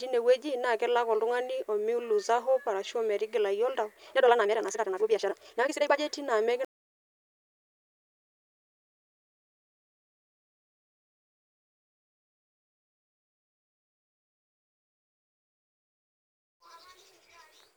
teine wueji naa kelo ake oltungani omei loose hope aashu ometigilai oltau nedol anaa meeta anaasita tenaduo biashara, neeku keisidai budget ino amu